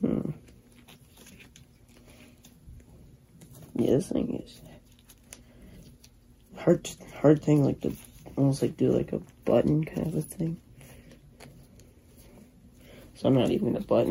Hmm. Yeah, this thing is hard, hard thing like the almost like do like a button kind of a thing. So I'm not even gonna button